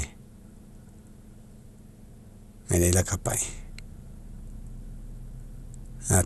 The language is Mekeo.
Gainai lakapai, ga